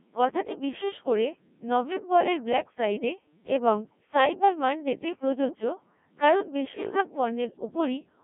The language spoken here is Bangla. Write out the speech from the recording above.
কথাটি বিশেষ করে নভেম্বরের ব্ল্যাক ফ্রাইডে এবং সাইবার মান্‌ডে তে প্রযোজ্য, কারণ বেশিরভাগ পণ্যের ওপরই